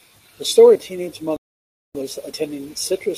The story teenage mothers attending Citrus High School